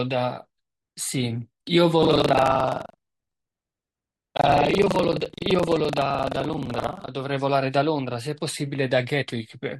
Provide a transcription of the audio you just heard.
da... Sì, io volo eh, io volo, d- io volo da, da Londra, eh, dovrei volare da Londra, se è possibile da Gatwick, per-